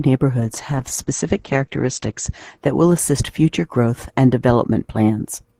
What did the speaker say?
Neighbourhoods have specific characteristics that will assist future growth and development plans.